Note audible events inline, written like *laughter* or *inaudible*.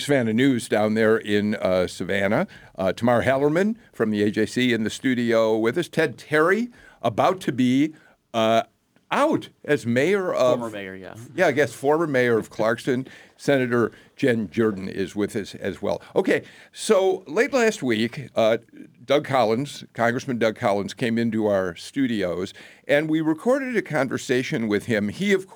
Savannah News down there in uh, Savannah. Uh, Tamar Hallerman from the AJC in the studio with us. Ted Terry, about to be uh, out as mayor of former mayor, yeah, yeah, I guess former mayor of Clarkston. *laughs* Senator Jen Jordan is with us as well. Okay, so late last week, uh, Doug Collins, Congressman Doug Collins, came into our studios, and we recorded a conversation with him. He, of